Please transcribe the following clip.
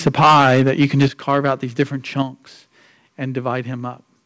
of pie that you can just carve out these different chunks and divide him up.